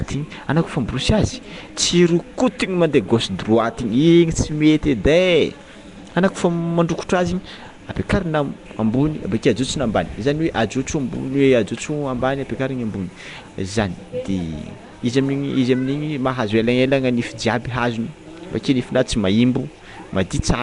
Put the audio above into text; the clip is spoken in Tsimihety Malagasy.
anao kôfa miborosy azy tsy rokotiny mandeha gauche droite igny, igny tsy mety edy e, anao kôfa mandrongotra azy ampakarinao ambony avekeo ajotsonao ambany zany hoe ampiakarinao ajotso ambany ampiakariny ambony zany, de izy amin'igny izy amin'igny mahazo elagnelagna nify jiaby hazony avakeo nifinao tsy maimbo, madio tsara,